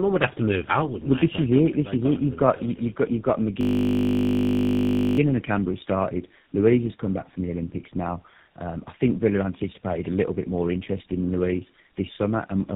would have to move out, wouldn't well, they? This is it. This is it. You've got midfielder. you've got you've got McGinn McGinn and Nakamba started. Luiz has come back from the Olympics now. Um, I think Villa anticipated a little bit more interest in Luiz this summer and, and